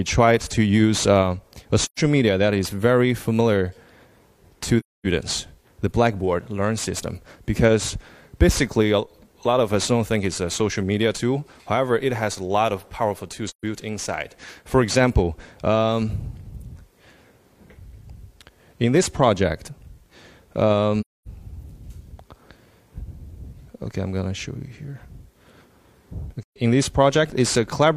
tried to use uh, a social media that is very familiar to students, the Blackboard Learn system, because basically a lot of us don't think it's a social media tool. However, it has a lot of powerful tools built inside. For example, um, in this project, um, okay, I'm gonna show you here. in this project, it's a